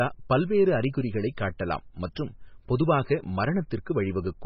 பல்வேறு அறிகுறிகளைக் காட்டலாம் மற்றும் பொதுவாக மரணத்திற்கு வழிவகுக்கும்.